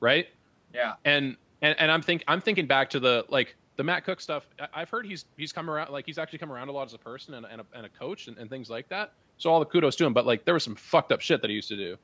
right? Yeah. And and and I'm think I'm thinking back to the like the Matt Cooke stuff. I, have heard he's he's come around, like he's actually come around a lot as a person and and a, and a coach and, and things like that. So all the kudos to him. But like there was some fucked up shit that he used to do.